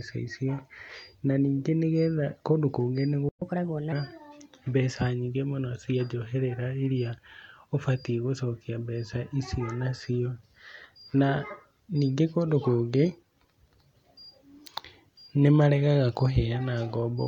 icio na ningĩ nĩgetha, kũndũ kũingĩ nĩ gũkoragwo na mbeca nyingĩ mũno cia njoherera iria ũbatie gũcokia mbeca icio nacio na ningĩ kũndũ kũngĩ nĩmaregaga kũheana ngombo